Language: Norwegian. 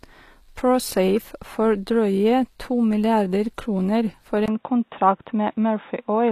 "Prosafe" får drøye to milliarder kroner for en kontrakt med "Murphy Oil".